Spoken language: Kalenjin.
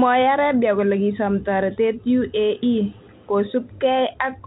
Mwoe Arabia kole kisom toretet UAE, kosupkei ak